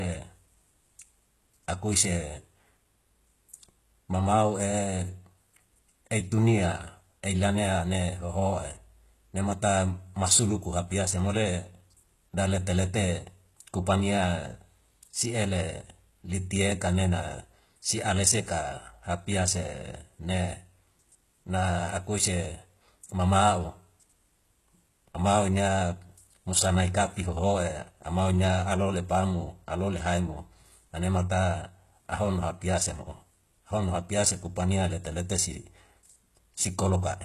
ede akuise mamau ei tunia ei lanea ne hoho nemata masuluku hapiase mo le da lete lete ku pania si ele litieka nena si ale seka hapiase ne na akuise mamau. Mamau ina musa nai kati hohoe amau ina alole pamu, anole haimu ane mata ahono hapiase mo hono hapiase kupa nia lete lete si sikolo ka.